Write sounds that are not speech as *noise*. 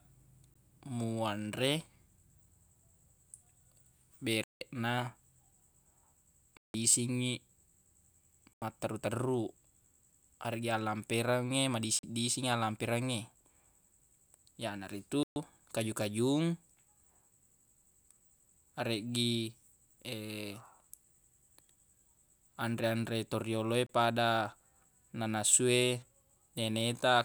*noise* muanre bereq na madisingngi matterruq-terruq areggi allamperengnge madisi-disingngi allamperengnge yanaritu kaju-kajung areggi *hesitation* anre-anre toriyolo e pada nanasu e nene ta